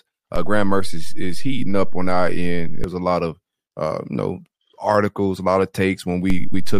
Uh Graham Mertz is, is heating up on our end. There's a lot of uh you know articles, a lot of takes when we we took